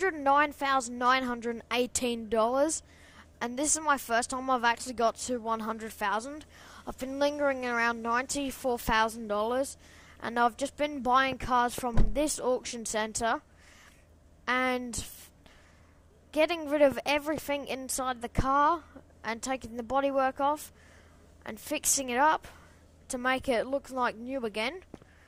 $109,918, and this is my first time I've actually got to 100,000. I've been lingering around $94,000, and I've just been buying cars from this auction center, and getting rid of everything inside the car and taking the bodywork off and fixing it up to make it look like new again.